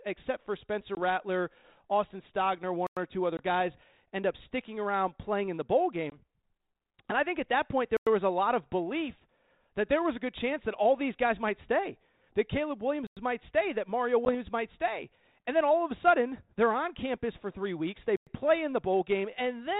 except for Spencer Rattler, Austin Stogner, one or two other guys, end up sticking around playing in the bowl game. And I think at that point, there was a lot of belief that there was a good chance that all these guys might stay, that Caleb Williams might stay, that Mario Williams might stay. And then all of a sudden, they're on campus for three weeks. They play in the bowl game, and